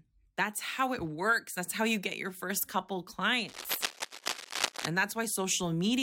that's how it works. That's how you get your first couple clients. And that's why social media